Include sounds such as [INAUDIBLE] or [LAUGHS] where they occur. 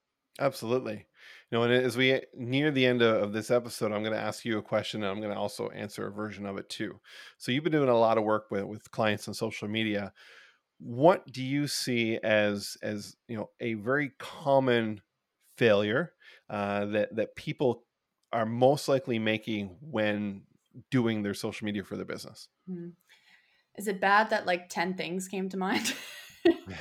Absolutely. You know, and as we near the end of, this episode, I'm going to ask you a question and I'm going to also answer a version of it too. So you've been doing a lot of work with, with clients on social media. What do you see as as you know a very common failure uh, that that people are most likely making when doing their social media for their business? Mm-hmm. Is it bad that like ten things came to mind? [LAUGHS]